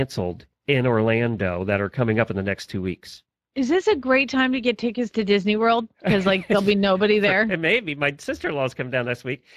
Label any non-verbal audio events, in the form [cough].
canceled in Orlando that are coming up in the next two weeks. Is this a great time to get tickets to Disney World? Because like there'll be [laughs] nobody there. it may be. My sister in law's coming down next week,